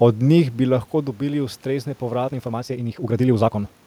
Od njih bi lahko dobili ustrezne povratne informacije in jih vgradili v zakon.